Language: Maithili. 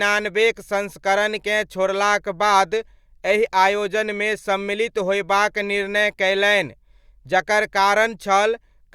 निनानबेक संस्करणकेँ छोड़लाक बाद एहि आयोजनमे सम्मिलित होयबाक निर्मय कयलनि, जाकर कारण छल